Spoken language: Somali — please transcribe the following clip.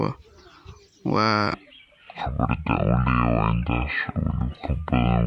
khibrada aan u leyahay waa intas iyo kabadhan